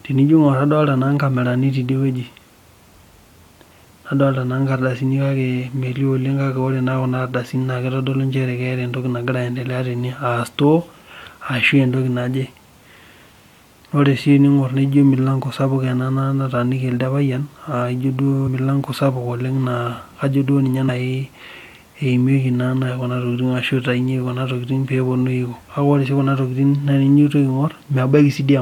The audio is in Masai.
kadolita naa nkamerani tidie wueji nadolita naa nkardasini kake metii oleng kake ore naa Kuna ardasini naa kitodolu Ajo ore store aa entoki naaje ore sii tening'or naijio emilango sapuk nataniki ele payian naa kajo ninye eimikie Kuna tokitin ashu eitaunyikie Kuna tokitin pee epuonunui kake ore sii Kuna tokitin tenintoki aing'or nebaiki enkop